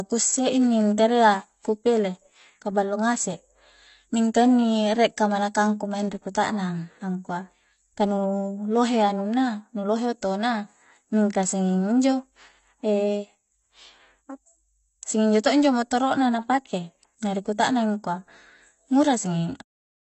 ku isse inni nterea ku pile ka balo ngasek mingka inni kamanakang ku maing ri kutaknang angkua ka nu lohe anunna nu lohe oto na mingka sannging injo apa sanging injo to injo motoro'na na pake na ri kutaknang i angkua ngura senging a motoro kale